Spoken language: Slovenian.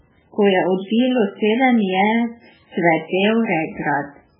Ko je odbilo sedem, je vzcvetel regrat.